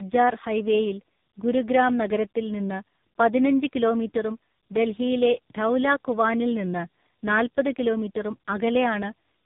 ഝജ്ജാർ ഹൈവേയിൽ ഗുരുഗ്രാം നഗരത്തിൽ നിന്ന് പതിനഞ്ച് കിലോമീറ്ററും ഡൽഹിയിലെ ധൌലാ കുവാനിൽ നിന്ന് നാല്‍പ്പത് കിലോമീറ്ററും അകലെയാണ്